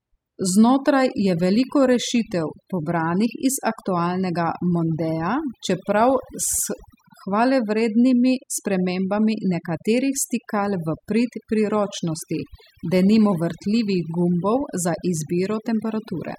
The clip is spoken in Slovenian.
Znotraj je veliko rešitev pobranih iz aktualnega mondea, čeprav s hvalevrednimi spremembami nekaterih stikal v prid priročnosti, denimo vrtljivih gumbov za izbiro temperature.